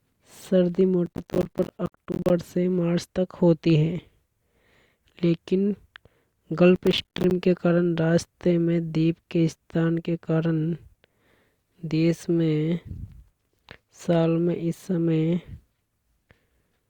सर्दी मोटे तौर पर अक्टूबर से मार्च तक होती है। लेकिन रास्ते में द्वीप के स्थान के कारण देश में साल में इस समय